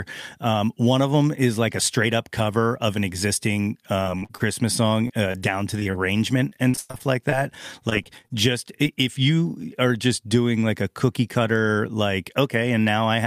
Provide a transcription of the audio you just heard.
Um, one of them is like a straight up cover of an existing um, Christmas song, uh, down to the arrangement and stuff like that. Like just if you are just doing like a cookie cutter, like okay, and now I